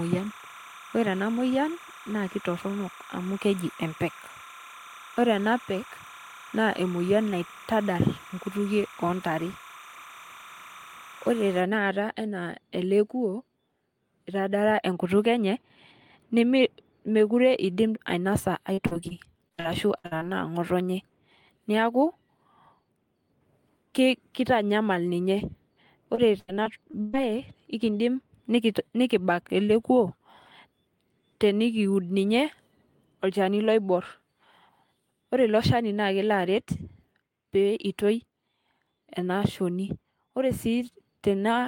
emoyian ,ore ena moyian naa kitoronok amu keji empek ,ore ena pek naa emoyian naitadar inkutukie oontare ,ore tenakata enaa ele kulo etaradara enkutuk enye nemookure eidim ainosa aitoki orashu atanaa ngotonye neeku keitanyamal ninye ,ore tena bae ,nebaiki nikibak ele kulo tenikiud olchani loibor ,ore ilo shani naa kelo aret aitoki ena shoni ,ore sii